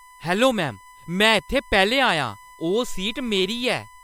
Hello ma'am, में इत्थै पैह्‌लें आई आं। ओह् सीट मेरी ऐ।